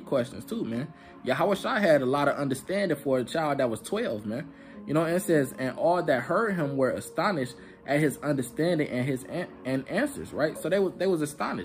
questions too, man. Yahweh I had a lot of understanding for a child that was 12, man. You know, and it says, and all that heard him were astonished at his understanding and his an and answers, right? So they was they was astonished